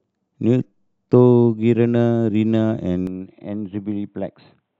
Neutrogena Rene and Enzyplex